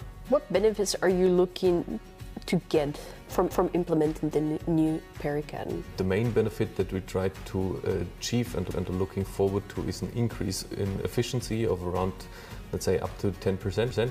What benefits are you looking to get from implementing the new PeriCAD? The main benefit that we try to achieve and are looking forward to is an increase in efficiency of around let's say up to 10%